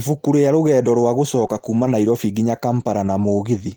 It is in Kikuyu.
ibũkũ rĩa rũgendo rwa gũcoka kuuma Nairobi nginya Kampala na mũgithi